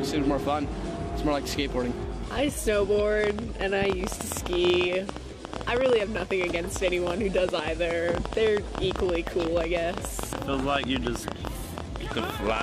seems more fun. It's more like skateboarding. I snowboard and I used to ski. I really have nothing against anyone who does either. They're equally cool, I guess. It feels like you just get to